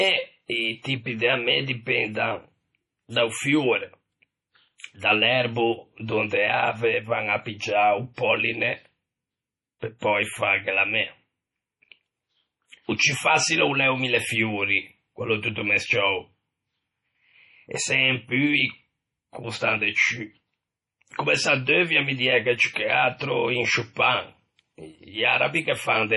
i tipi de amê, dipendan da-o fiore, da l'erboo donde e ave van à piggiâ o pòlline pe pöi fâghe l'amê. O ciù façile o l'é o millefiori, quello tutto mescciou, se en pui costan de ciù. Comme s'addeuvia, mi diæ ciù che atro in sciô pan; i arabi ghe fan de